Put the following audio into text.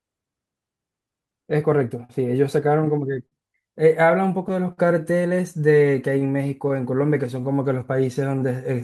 Es correcto, sí, ellos sacaron como que, eh, habla un poco de los carteles de que hay en México, en Colombia, que son como que los países donde